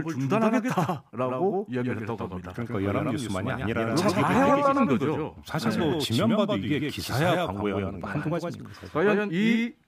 중단하겠다라고 이야기를 했다고 합니다. 그러니까 연합뉴스만이 아니라는 자기 다 해왔다는 거죠. 사실 뭐 네. 뭐 지면 봐도 이게 기사야 광고야 하는 게 네. 한두 가지입니까? 사실. 과연 이